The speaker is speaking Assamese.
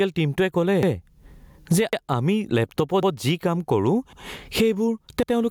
টীমটোৱে ক’লে যে আমি লেপটপত যি কাম কৰোঁ সেইবোৰ তেওঁলোকে